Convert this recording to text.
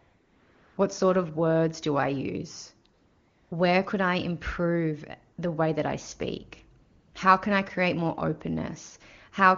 What sort of words do I use? Where could I improve the way that I speak? How can I create more openness? How